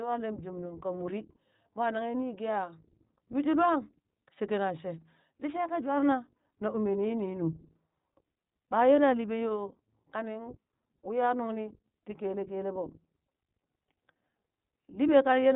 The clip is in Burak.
nwa lem jumnung ka muri, mwa nanghe nii gee aa yuu tii lwaan sheke nan shee, liishee kan jwar na na ume nininu, ɓaa yela liɓee yo kanin wiya nunin ti kelekele ɓoo, liɓee kaa